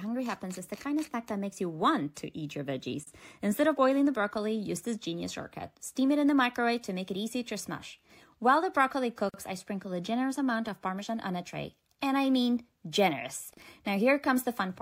Hungry Happens is the kind of snack that makes you want to eat your veggies. Instead of boiling the broccoli, use this genius shortcut. Steam it in the microwave to make it easy to smash. While the broccoli cooks, I sprinkle a generous amount of parmesan on a tray. And I mean generous. Now here comes the fun